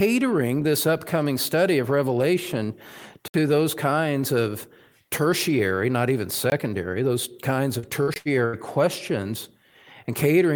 catering this upcoming study of Revelation to those kinds of tertiary, not even secondary, those kinds of tertiary questions and catering